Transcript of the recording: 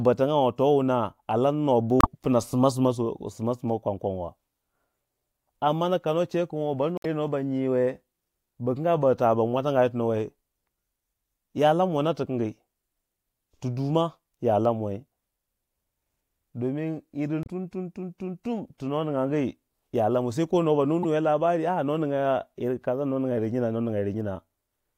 tabbatanga to wuna a lammuwa bu sima sima pna sima sima kwang kwangwa ammana ka no chekin no bade ba nyiwe nuwa bu kanga ba mwatagnya yi tono wei ya lanuwai na tikingi, tu dwu ma ya lanwai don yiringi tumtum tum tu no ningangi ya lamwai saiko no ba nu nuyouw labari kin no nnga yir nyina no ninga yir nyina